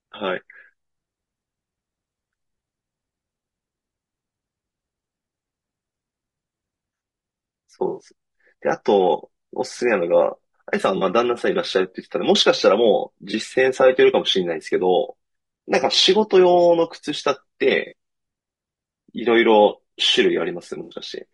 はい。そす。で、あと、おすすめなのが、あいさん、まあ、旦那さんいらっしゃるって言ってたんで、もしかしたらもう実践されてるかもしれないですけど、なんか仕事用の靴下って、いろいろ種類ありますもかして。